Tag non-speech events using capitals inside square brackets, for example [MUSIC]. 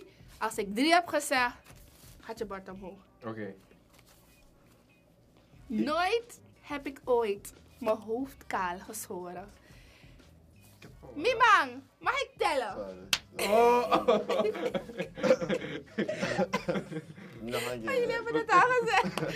Als ik drie heb gezegd, gaat je bord omhoog. Oké. Nooit heb ik ooit mijn hoofd kaal geschoren. Mimang, mag ik tellen? Oh! [LAUGHS] Maar jullie hebben het al gezegd.